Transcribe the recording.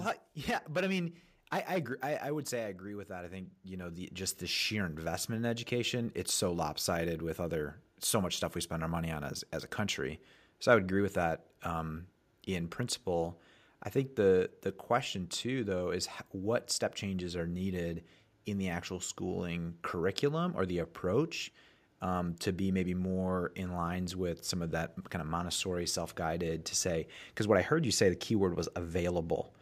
I, yeah, but I mean, I, I agree. I, I, would say I agree with that. I think, you know, the, just the sheer investment in education, it's so lopsided with other, so much stuff we spend our money on as, as a country. So I would agree with that um, in principle. I think the, the question, too, though, is what step changes are needed in the actual schooling curriculum or the approach – um, to be maybe more in lines with some of that kind of Montessori self guided to say, because what I heard you say the keyword was available,